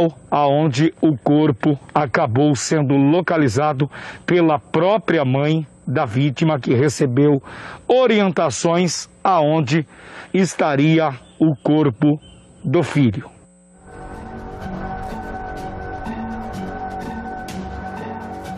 aonde o corpo acabou sendo localizado pela própria mãe da vítima que recebeu orientações aonde estaria o corpo do filho.